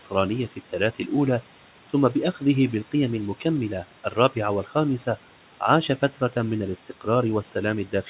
النصرانية الثلاث الأولى ثم بأخذه بالقيم المكملة الرابعة والخامسة عاش فترة من الاستقرار والسلام